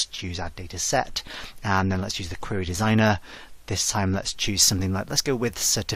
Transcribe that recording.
choose add data set, and then let's use the query designer. This time let's choose something like, let's go with